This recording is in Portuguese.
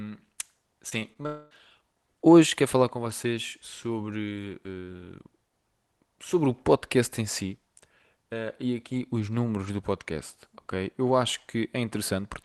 sim, mas hoje quero falar com vocês sobre, uh, sobre o podcast em si. Uh, e aqui os números do podcast ok? Eu acho que é interessante, porque